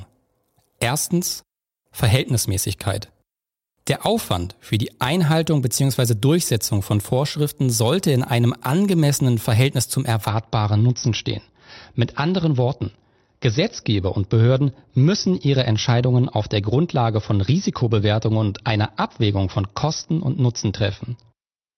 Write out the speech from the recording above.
Erstens Verhältnismäßigkeit. Der Aufwand für die Einhaltung bzw. Durchsetzung von Vorschriften sollte in einem angemessenen Verhältnis zum erwartbaren Nutzen stehen. Mit anderen Worten, Gesetzgeber und Behörden müssen ihre Entscheidungen auf der Grundlage von Risikobewertungen und einer Abwägung von Kosten und Nutzen treffen.